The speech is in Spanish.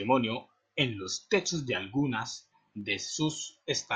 patrimonio en los techos de algunas de sus